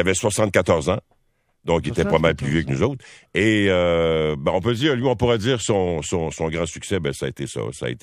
avait 74 ans. Donc, il ah, était pas mal plus vieux que nous autres. Et euh, ben, on peut dire, lui, on pourrait dire son, son, grand succès, ben, ça a été ça. Ça a été